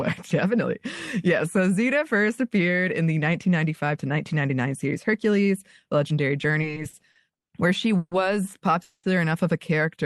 definitely. Yeah. So Xena first appeared in the 1995 to 1999 series Hercules, Legendary Journeys, where she was popular enough of a character